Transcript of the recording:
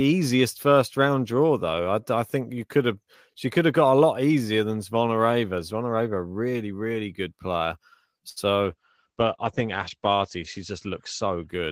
easiest first round draw, though. I, I think you could have, she could have got a lot easier than Zvonareva. Zvonareva, really, really good player. So, but I think Ash Barty, she's just looked so good